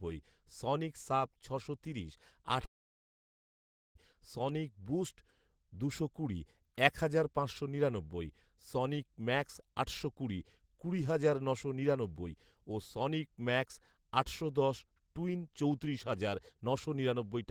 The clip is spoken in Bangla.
সনিক সাব ছশোতিরিশ আট সনিক বুস্ট দুশো কুড়ি এক হাজার পাঁচশো নিরানব্বই, সনিক ম্যাক্স আটশো কুড়ি কুড়ি হাজার নশো নিরানব্বই, ও সনিক ম্যাক্স আটশো দশ টুইন চৌতিরিশ হাজার নশো নিরানব্বই